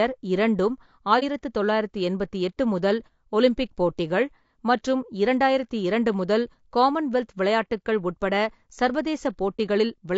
இரண்டும் ஆயிரத்து தொள்ளாயிரத்து எண்பத்தெட்டு முதல் ஒலிம்பிக் போட்டிகள் மற்றும் இரண்டாயிரத்து இரண்டு முதல் காமன்வெல்த் விளையாட்டுக்கள் உட்பட சர்வதேச போட்டிகளில்